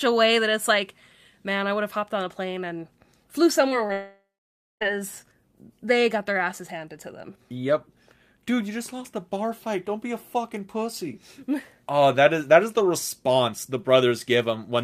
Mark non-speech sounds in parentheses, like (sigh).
a way that it's like, man, I would have hopped on a plane and flew somewhere where because they got their asses handed to them. Yep. Dude, you just lost the bar fight. Don't be a fucking pussy. (laughs) oh, that is that is the response the brothers give them when